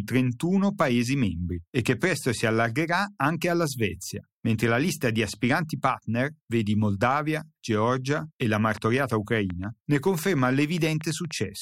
31 Paesi membri e che presto si allargherà anche alla Svezia, mentre la lista di aspiranti partner, vedi Moldavia, Georgia e la martoriata Ucraina, ne conferma l'evidente successo.